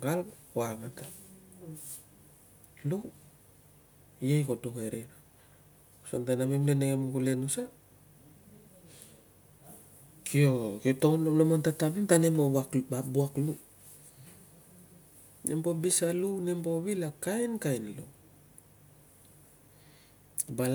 kal ku angan. Lu, ei ko duk e rina. Asukang ta namem le kulenusa, kio kio togon lomlomon tatamem ta nempo vap wuak lu. Nempo bis a lu, nem po vil a kainkain,